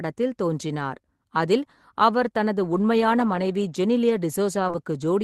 படத்தில் தோன்றினார், அதில் அவர் தனது உண்மையான மனைவி ஜெனிலியா டிசோசாவுக்கு